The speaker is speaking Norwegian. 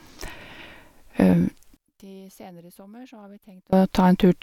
ti Senere i sommer så har vi tenkt til å ta en tur